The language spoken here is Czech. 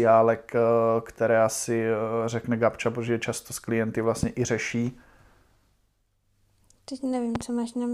speciálek, eh, které asi eh, řekne Gabča, protože často s klienty vlastně i řeší, Teď nevím, co máš na